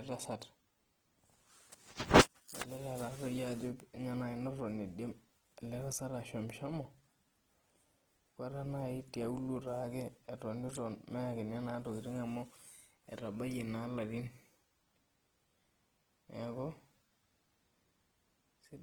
tasat adolta ajo mekute eidim eletasat tiauluo egira atoni anya endaa etabayie na larin neaku sidai